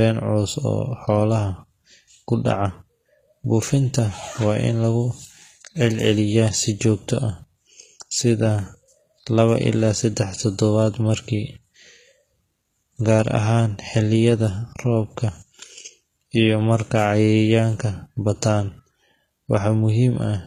dareen culus oo xoolaha ku dhaca. Buufinta waa in lagu celceliyo si joogto ah, sida laba ilaa saddex toddobaadba mar, gaar ahaan xilliyada roobka iyo marka cayayaanku bataan. Waxaa muhiim ah